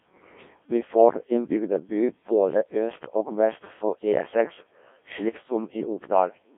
Vi får en bygdeby både øst og vest for E6, slik som i Oppdal.